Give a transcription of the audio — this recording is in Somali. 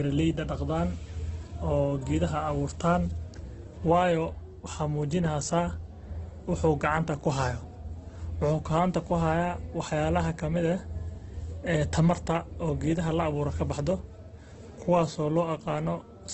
hagajineyso wuuna badani wuu soo gurte ama mid farsamo ujeedada ayaa kuwaas oo loo aqaano